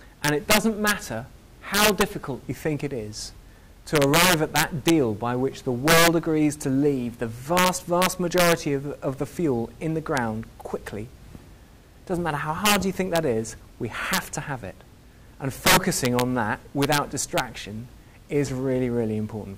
And it doesn't matter how difficult you think it is to arrive at that deal by which the world agrees to leave the vast, vast majority of, of the fuel in the ground quickly. Doesn't matter how hard you think that is, we have to have it. And focusing on that without distraction is really, really important